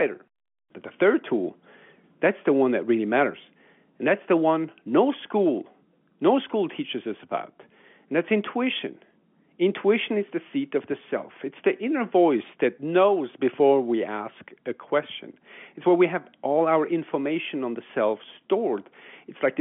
fighter. But the third tool, that's the one that really matters. And that's the one no school, no school teaches us about. And that's intuition. Intuition is the seat of the self. It's the inner voice that knows before we ask a question. It's where we have all our information on the self stored. It's like the